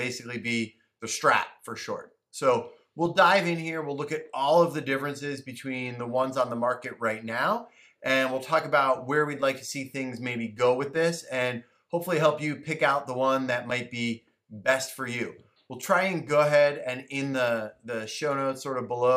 basically be the strap for short. So we'll dive in here. We'll look at all of the differences between the ones on the market right now and we'll talk about where we'd like to see things maybe go with this and hopefully help you pick out the one that might be best for you. We'll try and go ahead and in the, the show notes sort of below